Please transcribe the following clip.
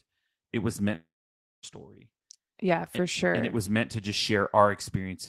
it was meant story. Yeah, for and, sure. And it was meant to just share our experiences.